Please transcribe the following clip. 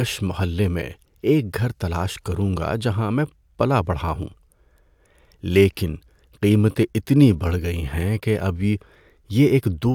محلے میں ایک گھر تلاش کروں گا جہاں میں پلا بڑھا ہوں، لیکن قیمتیں اتنی بڑھ گئی ہیں کہ اب یہ ایک دور